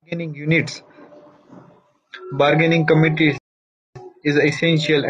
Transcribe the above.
bargaining unit's bargaining committee is essentially an advisory